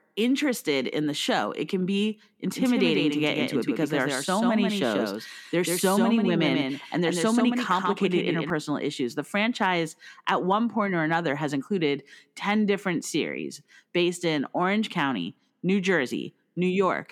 interested in the show. It can be intimidating to get into it because there are so many shows, there's so many women, and there's so many complicated interpersonal issues. The franchise, at one point or another, has included 10 different series based in Orange County, New Jersey, New York,